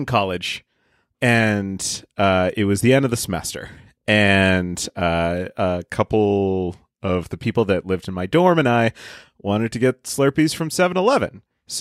college, and uh, it was the end of the semester, and uh, a couple of the people that lived in my dorm and I wanted to get Slurpees from 7-Eleven.